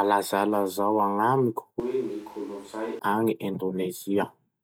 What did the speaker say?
lazalazao agnamiko hoe ny kolotsay agny Indonezia?